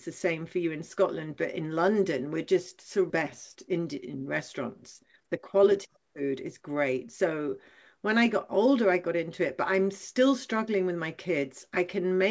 the same for you in Scotland, but in London, we're just surrounded best Indian restaurants. The quality of food is great. So when I got older, I got into it, but I'm still struggling with my kids. I can